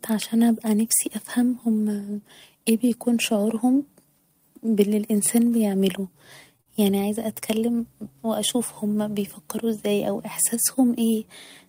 عشان أبقى نفسي افهم هما ايه بيكون شعورهم ب اللي الإنسان بيعمله يعني عايزة اتكلم و أشوف هما بيفكروا ازاي او احساسهم ايه